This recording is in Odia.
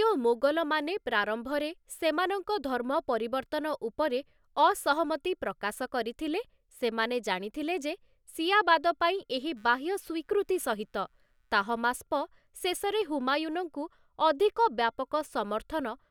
ମୋଗଲମାନେ ପ୍ରାରମ୍ଭରେ ସେମାନଙ୍କ ଧର୍ମ ପରିବର୍ତ୍ତନ ଉପରେ ଅସହମତି ପ୍ରକାଶ କରିଥିଲେ, ସେମାନେ ଜାଣିଥିଲେ ଯେ ଶିଆବାଦପାଇଁ ଏହି ବାହ୍ୟ ସ୍ୱୀକୃତି ସହିତ ତାହମାସ୍ପ ଶେଷରେ ହୁମାୟୁନଙ୍କୁ ଅଧିକ ବ୍ୟାପକ ସମର୍ଥନ